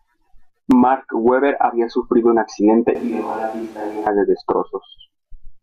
Mark Webber había sufrido un accidente y dejó la pista llena de destrozos.